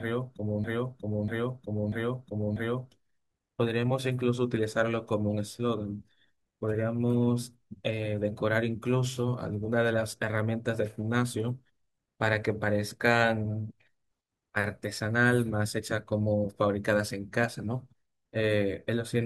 Podríamos incluso utilizarlo como un eslogan. Podríamos eh, decorar incluso alguna de las herramientas del gimnasio para que parezcan artesanal, más hechas como fabricadas en casa, ¿no? Eh, en los